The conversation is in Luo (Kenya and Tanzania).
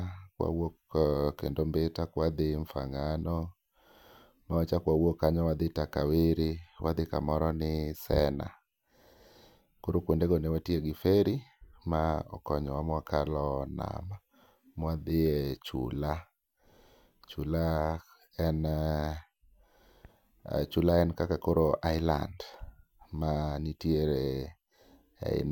wawuok kendo Mbita kawadhi Mufangano, ma wachako wawuok kanyo kawadhi Takawiri, wadhi kamoro ni Sena. Koro kuondego ne watiyo gi ferry ma okonyowa ma wakalo nam ma wadhi e chula. Chula en kaka koro island